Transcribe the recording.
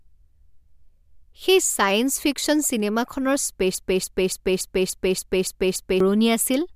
সেই science fiction চিনেমাখনৰ special পুৰণি আছিল।